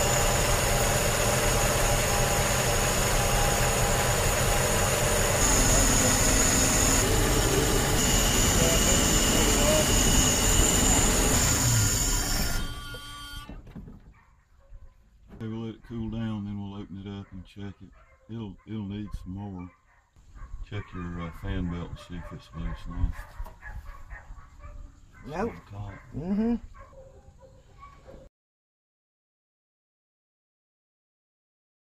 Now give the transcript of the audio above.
Nope. Mm-hmm.